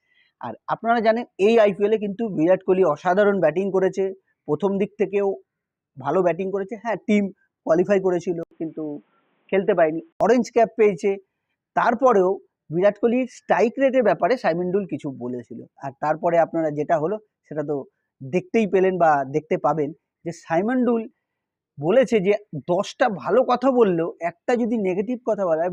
আর আপনারা জানেন এই আইপিএলে কিন্তু বিরাট কোহলি অসাধারণ ব্যাটিং করেছে প্রথম দিক থেকেও ভালো ব্যাটিং করেছে হ্যাঁ টিম কোয়ালিফাই করেছিল কিন্তু খেলতে পারেনি অরেঞ্জ ক্যাপ পেয়েছে তারপরেও বিরাট কোহলির স্ট্রাইক রেটের ব্যাপারে সাইমিন্ডুল কিছু বলেছিল আর তারপরে আপনারা যেটা হলো সেটা তো দেখতেই পেলেন বা দেখতে পাবেন যে সাইমন্ডুল বলেছে যে দশটা ভালো কথা বললেও একটা যদি নেগেটিভ কথা বলা হয়